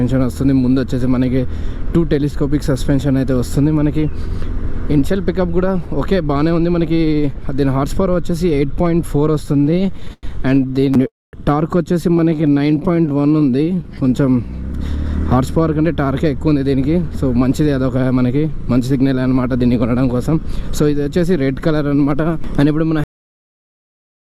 suspension వస్తుంది ముందు వచ్చేసి మనకి టూ టెలిస్కోపిక్ సస్పెన్షన్ అయితే వస్తుంది మనకి ఇన్షియల్ పికప్ కూడా ఓకే బాగానే ఉంది మనకి దీని హార్స్ పవర్ వచ్చేసి ఎయిట్ పాయింట్ ఫోర్ వస్తుంది అండ్ దీని టార్క్ వచ్చేసి మనకి నైన్ పాయింట్ వన్ ఉంది కొంచెం హార్స్ పవర్ కంటే టార్కే ఎక్కువ ఉంది దీనికి సో మంచిది అదొక మనకి మంచి సిగ్నల్ అనమాట దీన్ని కొనడం కోసం సో ఇది వచ్చేసి రెడ్ కలర్ అనమాట అండ్ ఇప్పుడు మన మాట్లాడుకున్నట్లయితే